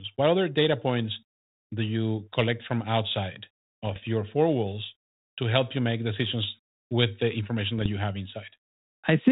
What other data points do you collect from outside of your four walls to help you make decisions with the information that you have inside? I think